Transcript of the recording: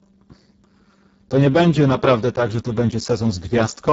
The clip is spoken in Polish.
To nie będzie naprawdę tak, że to będzie sezon z gwiazdką?